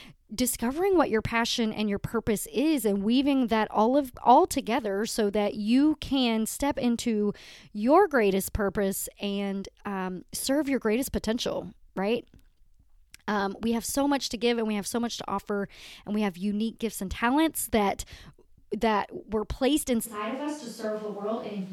discovering what your passion and your purpose is and weaving that all of all together so that you can step into your greatest purpose and um, serve your greatest potential right um, we have so much to give and we have so much to offer and we have unique gifts and talents that that were placed inside of us to serve the world and if